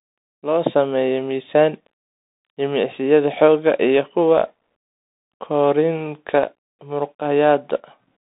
loo sameeyo miisaan, jimicsiyada xoogga, iyo kuwa korriinka muruqyada.